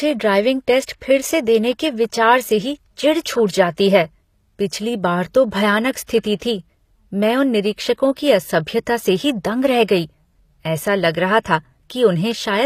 Driving test फिर से देने के विचार से ही चिढ़ छूट जाती है। पिछली बार तो भयानक स्थिति थी। मैं उन निरीक्षकों की असभ्यता से ही दंग रह गई। ऐसा लग रहा था कि उन्हें शायद